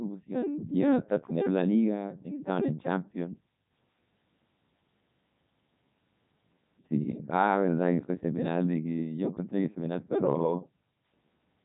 pues iban, llegaron a estar primero en la liga, en- estaban en Champions. Sí. Ah, verdad que fue ese penal de que yo encontré que ese penal fue robo.